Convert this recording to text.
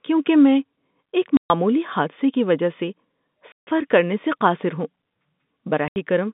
کیونکہ میں ایک معمولی حادثے کی وجہ سے سفر کرنے سے قاصر ہوں۔ براہ کرم